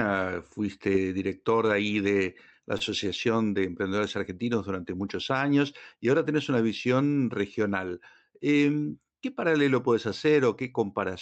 fuiste director de ahí de la Asociación de Emprendedores Argentinos durante muchos años y ahora tenés una visión regional. Em, ¿Qué paralelo puedes hacer o qué comparación